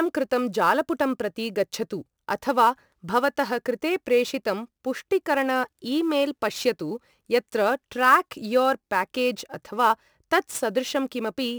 कृतं जालपुटं प्रति गच्छतु अथवा भवतः कृते प्रेषितं पुष्टिकरण ईमेल् पश्यतु यत्र ट्राक् योर् पाकेज् अथवा तत्सदृशं किमपि